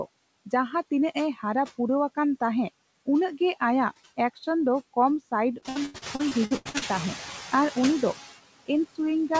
ᱡᱟᱸᱦᱟ ᱛᱤᱱᱟᱜᱼᱮ ᱦᱟᱨᱟ ᱯᱩᱨᱟᱣ ᱟᱠᱟᱱ ᱛᱟᱸᱦᱮ, ᱩᱱᱟᱜ ᱜᱮ ᱟᱭᱟᱜ ᱮᱠᱥᱚᱱ ᱫᱚ ᱠᱚᱢ ᱥᱟᱭᱤᱰᱼᱚᱱ ᱦᱩᱭ ᱦᱤᱡᱩᱜ ᱠᱟᱱ ᱛᱟᱸᱦᱮ ᱟᱨ ᱩᱱᱤ ᱫᱚ ᱤᱱᱥᱩᱭᱤᱝᱜᱟᱨ